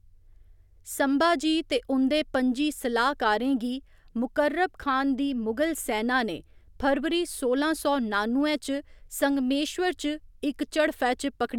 संभाजी ते उं'दे पं'जी सलाहकारें गी मुकर्रब खान दी मुगल सैना ने फरवरी सोलां सौ नानुए च संगमेश्वर च इक झड़प्फै च पकड़ी